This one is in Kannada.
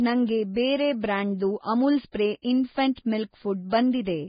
ನಂಗೆ ಬೇರೆ ಬ್ರ್ಯಾಂಡ್‌ದು Amul spray infant milk food ಬಂದಿದೆ.